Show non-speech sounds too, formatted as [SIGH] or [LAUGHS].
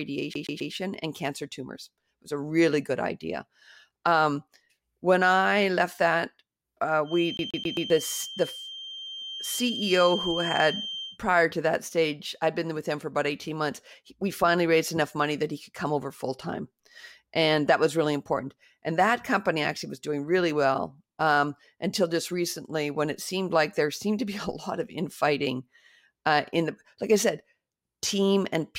radiation and cancer tumors was a really good idea. Um, when I left that, uh, we this the CEO who had prior to that stage, I'd been with him for about 18 months. we finally raised enough money that he could come over full time. And that was really important. And that company actually was doing really well um, until just recently when it seemed like there seemed to be [LAUGHS] a lot of infighting uh, in the, like I said, team and